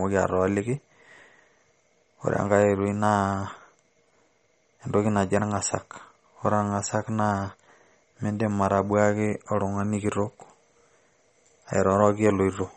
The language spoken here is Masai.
atooliki. Ore enkae oitoi naa entoki naji orng`asak, ore orng`asak naa miidim atabuaki oltung`ani kitok airoroki eloito.